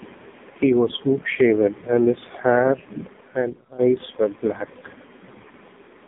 He was smooth-shaven, and his hair and eyes were black.